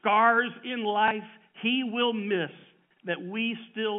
scars in life he will miss that we still